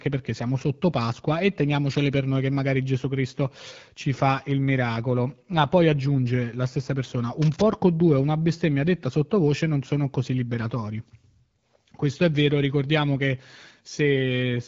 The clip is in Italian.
perché siamo sotto Pasqua e teniamocele per noi che magari Gesù Cristo ci fa il miracolo ah poi aggiunge la stessa persona un porco due o una bestemmia detta sottovoce non sono così liberatori questo è vero ricordiamo che se,